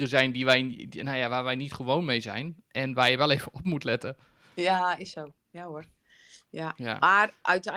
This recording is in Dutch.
zijn die wij, nou ja, waar wij niet gewoon mee zijn. En waar je wel even op moet letten. Ja, is zo. Ja hoor. Ja. maar